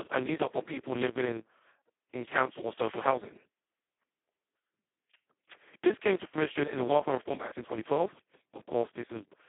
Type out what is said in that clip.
and these are for people living in in council or social housing. This came to fruition in the Welfare Reform Act in 2012. Of course, this is